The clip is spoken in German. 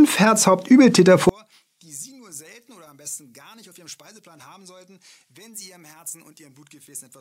Herzhauptübeltäter vor, die Sie nur selten oder am besten gar nicht auf Ihrem Speiseplan haben sollten, wenn Sie Ihrem Herzen und Ihren Blutgefäßen etwas